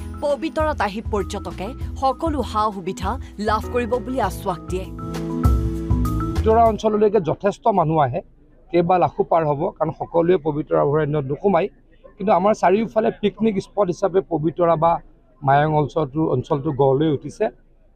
পবিতৰত আহি পৰ্যটকে সকলো সা সুবিধা লাভ কৰিব বুলি আশ্বাস দিয়ে ভিতৰা অঞ্চললৈকে যথেষ্ট মানুহ আহে কেইবা লাখো পাৰ হ'ব কাৰণ সকলোৱে পবিতৰ অভয়াৰণ্য নোসোমায় কিন্তু আমাৰ চাৰিওফালে পিকনিক স্পট হিচাপে পবিতৰা বা মায়ং অঞ্চলটো অঞ্চলটো গঢ় লৈ উঠিছে